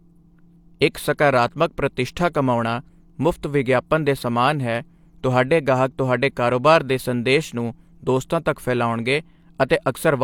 ਇੱਕ ਸਕਾਰਾਤਮਕ ਪ੍ਰਤਿਸ਼ਠਾ ਕਮਾਉਣਾ ਮੁਫਤ ਵਿਗਿਆਪਨ ਦੇ ਸਮਾਨ ਹੈ ਤੁਹਾਡੇ ਗਾਹਕ ਤੁਹਾਡੇ ਕਾਰੋਬਾਰ ਦੇ ਸੰਦੇਸ਼ ਨੂੰ ਦੋਸਤਾਂ ਤੱਕ ਫੈਲਾਉਣਗੇ ਅਤੇ ਅਕਸਰ